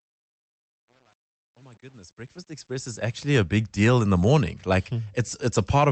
moments when I realized oh my goodness, Breakfast Xpress is actually a big deal in the morning. Like mm. it's it's a part